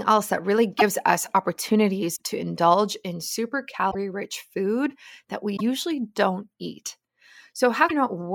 else that really gives us opportunities to indulge in super calorie rich food that we usually don't eat. So, how not